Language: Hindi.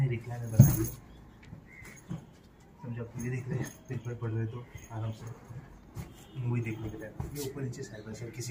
रिक्लाइनर बना दिया समझो आप ये देख रहे हैं पेपर पढ़ रहे तो आराम से मूवी देखने के टाइम ये ऊपर नीचे साइड बाई साइड किसी